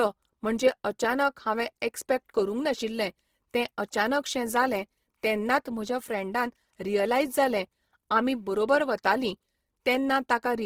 म्हणजे अचानक हांवें एक्स्पेक्ट करूंक नाशिल्लें तें अचानक शें जालें तेन्नात म्हज्या फ्रेंडान रियलाइज जालें आमी बरोबर वतालीं तेन्ना ताका